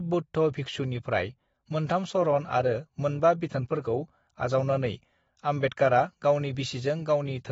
बौद्ध भिक्षुनिफ्राय मोन्थाम शरण आरो मोनबा बिथोनफोरखौ आजावनानै आम्बेडकारा गावनि बिसिजों गावनि